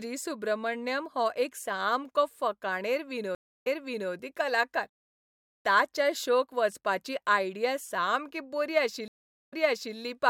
श्री. सुब्रमण्यम हो एक सामको फकाणेर विनोदी कलाकार. ताच्या शोक वचपाची आयडिया सामकी बरीं आशिल्लीं,